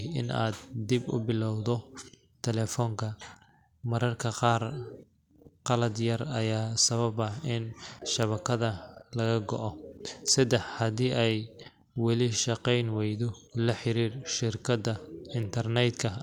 in aad dib u bilowdo telefoonka. Mararka qaar qalad yar ayaa sababa in shabakadda laga go’o. Saddex, haddii ay weli shaqayn waydo, la xiriir shirkadda internet ka